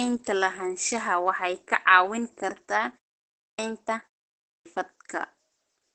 lahaanshaha waxay kaa caawin kartaa yaraynta khilaafaadka.